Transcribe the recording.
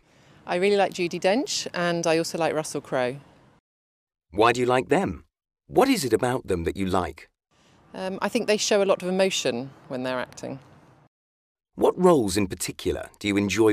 I really like Judi Dench and I also like Russell Crowe. Why do you like them? What is it about them that you like? Um, I think they show a lot of emotion when they're acting. What roles in particular do you enjoy